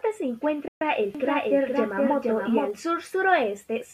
se encuentra el cráter Yamamoto, y al sur-suroeste se